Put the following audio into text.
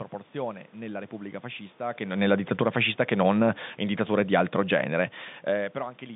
proporzione nella Repubblica fascista, che, nella dittatura fascista, che non in dittature di altro genere. Eh, però anche lì